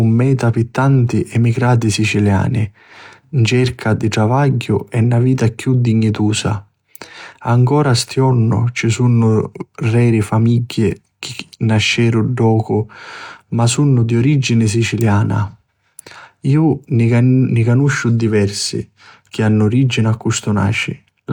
meta pi tanti emigranti siciliani 'n cerca di travagghiu e na vita chiù dignitusa. Ancora stiornu ci sunnu reri di famigghi chi nasceru ddocu ma sunnu di origini siciliana. Iu ni canusciu diversi chi hannu origini a Custunaci,